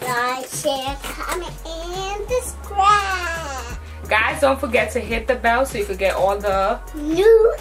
like, share, comment, and subscribe. Guys, don't forget to hit the bell so you could get all the new